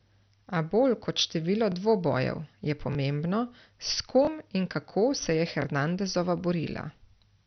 A bolj kot število dvobojev, je pomembno, s kom in kako se je Hernandezova borila.